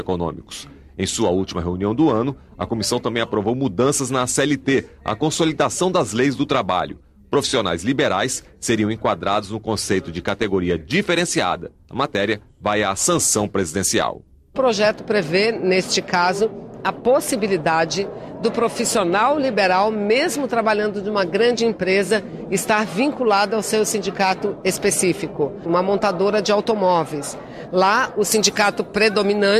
Econômicos. Em sua última reunião do ano, a comissão também aprovou mudanças na CLT, a consolidação das leis do trabalho. Profissionais liberais seriam enquadrados no conceito de categoria diferenciada. A matéria vai à sanção presidencial. O projeto prevê, neste caso, a possibilidade do profissional liberal, mesmo trabalhando de uma grande empresa, estar vinculado ao seu sindicato específico, uma montadora de automóveis. Lá, o sindicato predominante